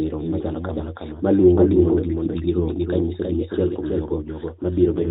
e riwruok machalo kamano maluongo gi ni mondo gi bi girom manyiso gi achiel kuom jogo mabiro bedo